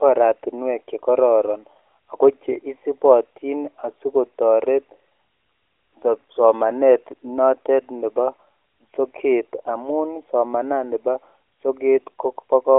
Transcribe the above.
oratiwek che kororon ak che isipotin asikotorey somanet note nebo soket amun domananin soket kobo